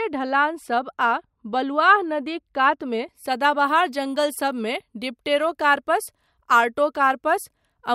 ढलानसब आ बलुआह नदीक कातमे सदाबहार जङ्गलसबमे डिप्टेरोकार्पस, आर्टोकार्पस,